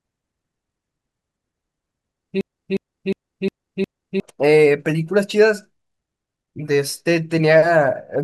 Sí, eh, películas chidas. de este tenía,